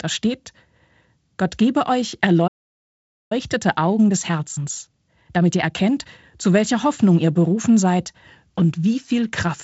Da steht, Gott gebe euch erleuchtete Augen des Herzens, damit ihr erkennt, zu welcher Hoffnung ihr berufen seid und wie viel Kraft